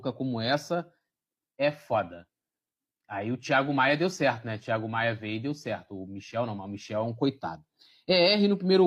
como essa é foda. Aí o Thiago Maia deu certo, né? Thiago Maia veio e deu certo. O Michel não, mas o Michel é um coitado. ER no primeiro